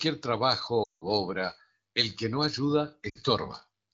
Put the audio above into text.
cualquier trabajo obra, el que no ayuda estorba.